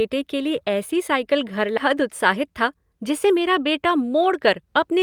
बेटे के लिए ऐसी साइकिल घर ला बेहद उत्साहित था जिसे मेरा बेटा मोड़ कर अपने